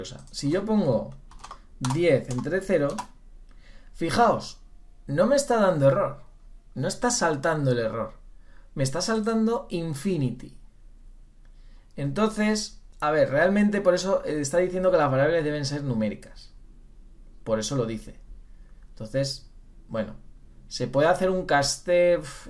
curiosa. Si yo pongo 10 entre 0, fijaos, no me está dando error, no está saltando el error, me está saltando infinity. Entonces, a ver, realmente por eso eh, está diciendo que las variables deben ser numéricas. Por eso lo dice. Entonces, bueno, se puede hacer un caste. es